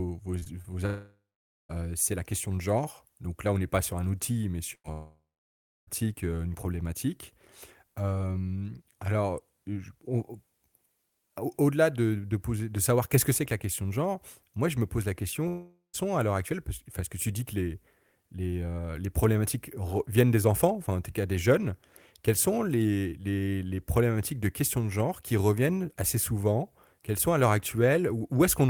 vos, c'est la question de genre. Donc là, on n'est pas sur un outil, mais sur, thématique, une problématique. alors, au-delà de, de, poser, de savoir qu'est-ce que c'est que la question de genre, moi je me pose la question sont à l'heure actuelle, parce, que tu dis que les, les, les problématiques viennent des enfants, enfin en tout cas des jeunes, quelles sont les, les, problématiques de questions de genre qui reviennent assez souvent Quelles sont à l'heure actuelle Où est-ce qu'on